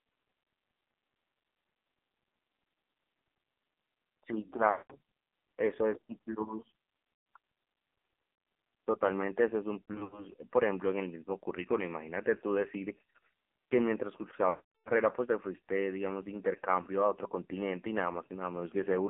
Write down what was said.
Sí, claro, eso es un plus, totalmente, eso es un plus, por ejemplo, en el mismo currículo, imagínate tú decir que mientras cursabas carrera, pues te fuiste, digamos, de intercambio a otro continente y nada más y nada menos que es